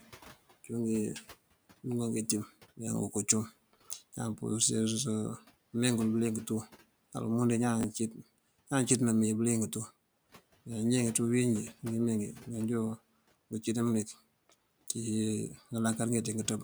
cíwun ngí ndúungank itim, me ngonka cum. Iñaan purir pëmee ngël bëliyëng tú. Á wumundu wí iñaan cíţ náamee bëliyëng tú me njí ţí bíwínjí ngímeengí majoo uwan ací ţí mëlik ngalakar ngí ţí unţëb